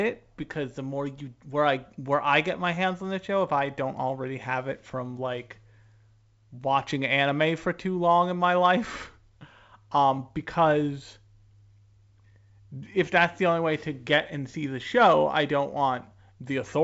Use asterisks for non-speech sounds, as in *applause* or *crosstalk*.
it because the more you where I where I get my hands on the show if I don't already have it from like watching anime for too long in my life *laughs* um because if that's the only way to get and see the show, I don't want the